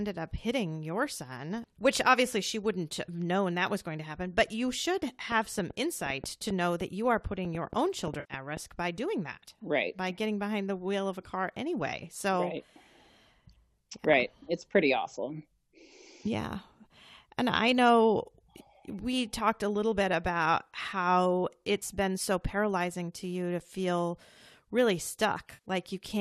ended up hitting your son, which obviously she wouldn't have known that was going to happen, but you should have some insight to know that you are putting your own children at risk by doing that. Right. By getting behind the wheel of a car anyway. So Right. Yeah. Right. It's pretty awful. Yeah. And I know we talked a little bit about how it's been so paralyzing to you to feel really stuck, like you